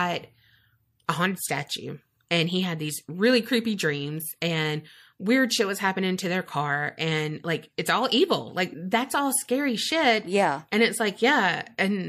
got a haunted statue and he had these really creepy dreams and weird shit was happening to their car and like it's all evil. Like that's all scary shit. Yeah. And it's like, yeah, and